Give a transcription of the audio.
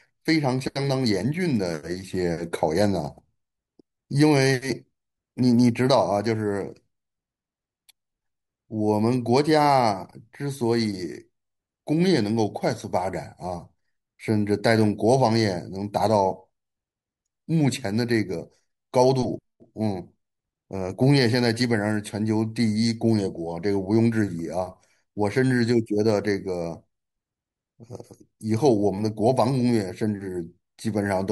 非常相当严峻的一些考验呢。因为你你知道啊，就是我们国家之所以工业能够快速发展啊，甚至带动国防业能达到目前的这个高度，嗯，呃，工业现在基本上是全球第一工业国，这个毋庸置疑啊。我甚至就觉得这个以后我们的国防工业甚至基本上